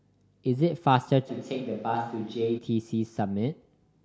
is it faster to take the bus to J T C Summit